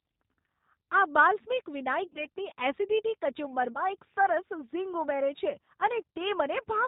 આ બાલ્સમિક વિનાઈગ્રેટની એસિડિટી કચુંબરમાં એક સરસ ઝિંગ ઉમેરે છે અને તે મને ભાવે